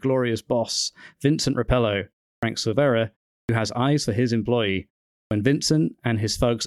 Gloria's boss, Vincent Rapallo, Frank Silvera, who has eyes for his employee. When Vincent and his thugs